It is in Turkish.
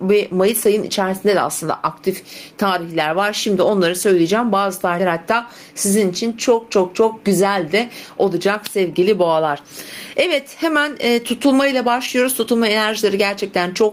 ve Mayıs ayının içerisinde de aslında aktif tarihler var. Şimdi onları söyleyeceğim. Bazı tarihler hatta sizin için çok çok çok güzel de olacak sevgili boğalar. Evet hemen e, ile başlıyoruz. Tutulma enerjileri gerçekten çok